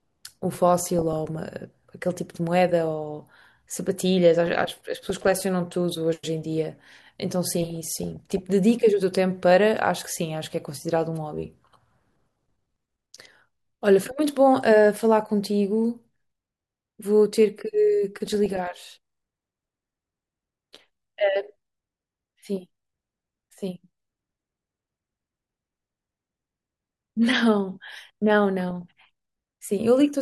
um fóssil ou uma- aquele tipo de moeda ou sapatilhas. As, as- as pessoas colecionam tudo hoje em dia. Então, sim, sim. Tipo, dedicas o teu tempo para, acho que sim, acho que é considerado um hobby. Olha, foi muito bom, ah, falar contigo. Vou ter que, que desligar. Sim, sim. Não, não, não. Sim, eu ligo-te